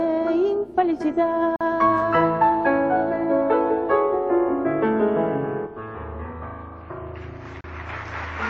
infelicidad.